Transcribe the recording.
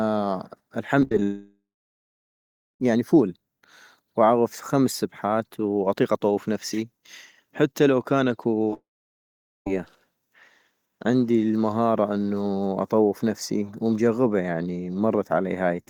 أنا الحمد لله يعني فول - واعغف خمس سبحات واطيق اطوف نفسي - حتى لو كان اكو بحرية ، عندي المهارة انو اطوف نفسي، ومجغبا يعني كن مرت علي هاي